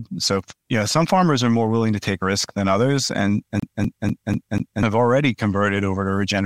So, you know, some farmers are more willing to take risk than others, and, and have already converted over to regenerative